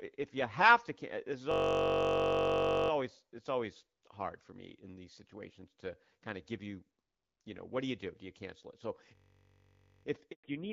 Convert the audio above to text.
if you have to. This is always it's always hard for me in these situations to kind of give you you know what do you do do you cancel it so if if you need 100% dry weather and there's no chance of